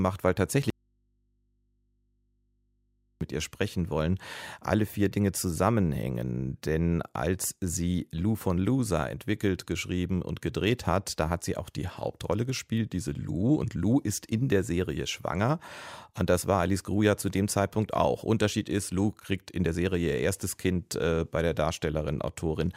gemacht, weil tatsächlich mit ihr sprechen wollen, alle vier Dinge zusammenhängen. Denn als sie Lou von Loser entwickelt, geschrieben und gedreht hat, da hat sie auch die Hauptrolle gespielt, diese Lou. Und Lou ist in der Serie schwanger. Und das war Alice Gruja zu dem Zeitpunkt auch. Unterschied ist, Lou kriegt in der Serie ihr erstes Kind äh, bei der Darstellerin, Autorin,